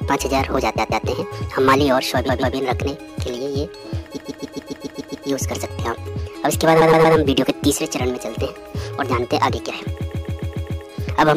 पाँच हज़ार हो जाते हैं हम माली और सोयाबीन रखने के लिए ये यूज़ कर सकते हैं आप अब इसके बाद हम वीडियो के तीसरे चरण में चलते हैं और जानते हैं आगे क्या है अब